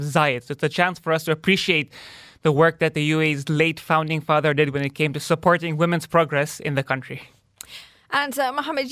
Zayed. So, it's a chance for us to appreciate the work that the UA's late founding father did when it came to supporting women's progress in the country. And uh, Mohammed,